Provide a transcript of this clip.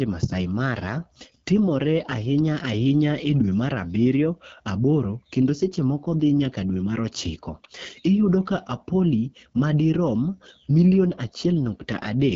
e Maasai Mara timore ahinya ahinya e dwe mar abiriyo, aboro kendo seche moko dhi nyaka dwe mar ochiko. Iyudo ka apoli madirom milion achiel nukta adek